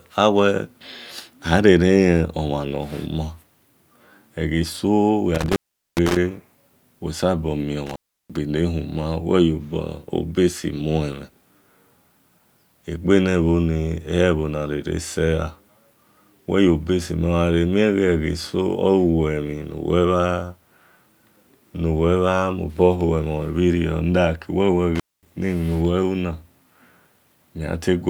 awel arerele omhan nor huma eghe so wel ghe wel sabo miomhan huna wel yobesi mue egbene bhoni e̱ ebho na rere se̱ a wel yobesi mue oghare mie ghe egheso oluemhi nuwe mhan mobo buemholen bhirio wel wel enemhi nuwel lu na mel mhan tel